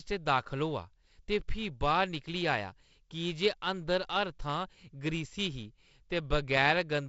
च दाखल होआ ते फ्ही बाह्‌र निकली आया की जे अंदर हर थां ग्रीसी ही ते बगैर गंदे